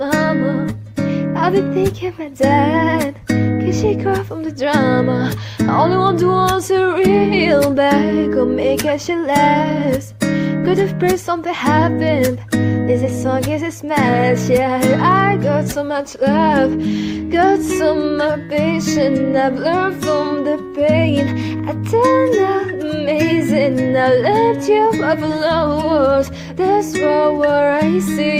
mama I've been thinking my dad Can she cry from the drama only one who wants a real back Or make it she last Could have prayed something happened this is song is a smash, yeah I got so much love Got so much patience I've learned from the pain I turn out amazing. I left you up the Was this world where I see?